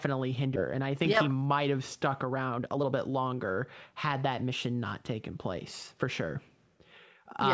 definitely hindered sure. And I think yep. he might have stuck around a little bit longer had that mission not taken place for sure. Yeah.